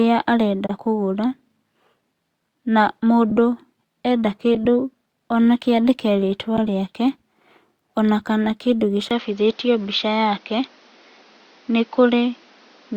arenda kũgũra, na mũndũ enda kĩndũ ona kĩandĩke rĩtwa rĩake, ona kana kĩndũ gĩcabithĩtio mbica yake, nĩkũrĩ